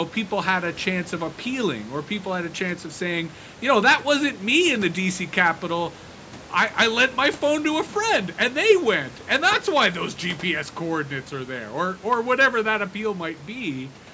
people had a chance of appealing or people had a chance of saying, you know, that wasn't me in the DC Capitol. I, I lent my phone to a friend and they went. And that's why those GPS coordinates are there, or or whatever that appeal might be.